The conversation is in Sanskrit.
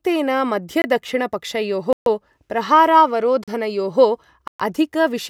एतेन मध्य दक्षिणपक्षयोः प्रहारावरोधनयोः